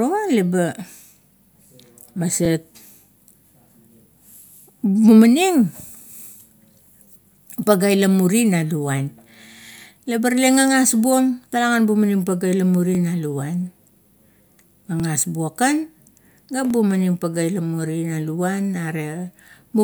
morowa leba maset bumaning, pagea ita muri na luvan. Leba rale gagas buong, talagan bumanim pagea ila muri na luvan gagas buong kan, ga bumaning pagea ila muri na luvuan, are